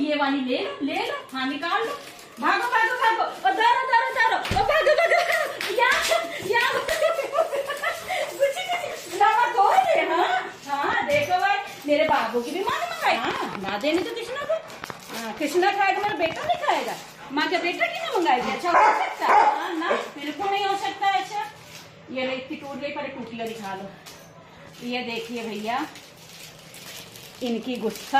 ये वाली ले लो ले लो हाँ निकाल लो भागो भागो भागो और भागो भागो यहाँ यहाँ कुछ हो रहे हाँ हाँ देखो भाई मेरे बाबू की भी मान ना देने तो कृष्णा को कृष्णा खाएगा मेरा बेटा नहीं खाएगा माँ का बेटा क्यों मंगाएगी अच्छा हो सकता हाँ, ना बिल्कुल नहीं हो सकता अच्छा ये इतनी टूट गई पर टूटिया दिखा लो ये देखिए भैया इनकी गुस्सा